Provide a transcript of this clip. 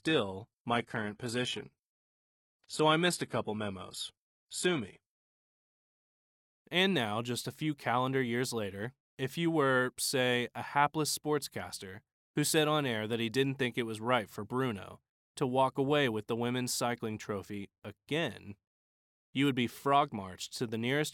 still my current position. So I missed a couple memos. Sue me. And now, just a few calendar years later, if you were, say, a hapless sportscaster who said on air that he didn't think it was right for Bruno to walk away with the women's cycling trophy again, you would be frog marched to the nearest